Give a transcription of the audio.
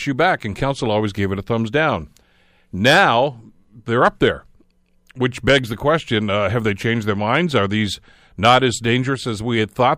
issue back, and council always gave it a thumbs down. Now they're up there, which begs the question uh, have they changed their minds? Are these not as dangerous as we had thought